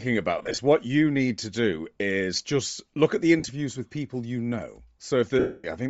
thinking about this. What you need to do is just look at the interviews with people you know. So if the, I think